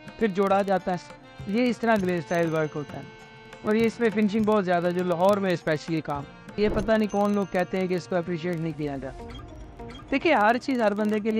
फिर जोड़ा जाता है ये इस तरह ग्रे स्टाइल वर्क होता है और ये इसमें फिनिशिंग बहुत ज़्यादा जो लाहौर में स्पेशली काम ये पता नहीं कौन लोग कहते हैं कि इसको अप्रिशिएट नहीं किया जाता देखिए हर चीज़ हर बंदे के लिए